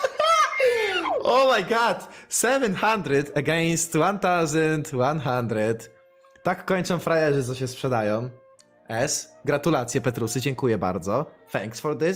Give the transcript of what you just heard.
oh my god. 700 against 1100. Tak kończą frajerzy, co się sprzedają. S. Gratulacje Petrusy, dziękuję bardzo. Thanks for